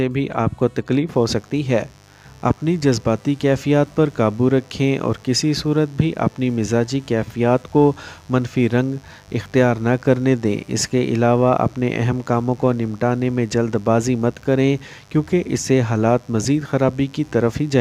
سے بھی آپ کو تکلیف ہو سکتی ہے اپنی جذباتی کیفیات پر قابو رکھیں اور کسی صورت بھی اپنی مزاجی کیفیات کو منفی رنگ اختیار نہ کرنے دیں اس کے علاوہ اپنے اہم کاموں کو نمٹانے میں جلد بازی مت کریں کیونکہ اس سے حالات مزید خرابی کی طرف ہی